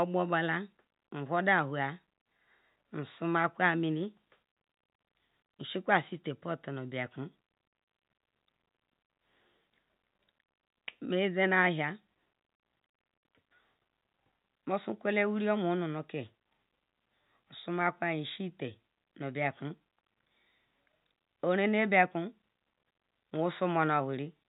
obo bala nwhor dawa nsummer mini nshikwasi itanu gbakun mezen ahere omosokwele mshita na shi ital nu bekun oren bakun nwosi mono wiri